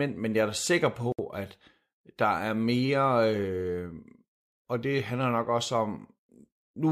mænd, men jeg er da sikker på, at der er mere, øh, og det handler nok også om, nu